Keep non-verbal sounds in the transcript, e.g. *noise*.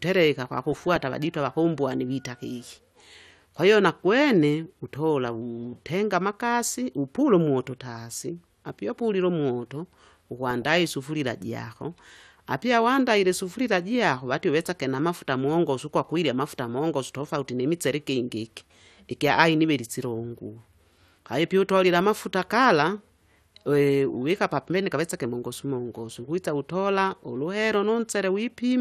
tuteleha hwa hufwata vajitu avahumbwanii vita hihi. Kwahiyo na gwene, wutola *unintelligible* tenga makasi, upulu moto tasi, pyo upulilu moto, uhwandai sufulila jahu, Apya wandaile sufulila jahu, vatye uvetsage na mafuta mwongosu gwa gwilya mafuta mwongosu tofauti ni mitseli gingi gi, igya ainiveli tsilungu, kwaiy pe utolila mafuta gala, *unintelligible* wuvika pa pembeni gavetsege mongosu- mongosu, witsa wutola uwelo nu ntsele wipima.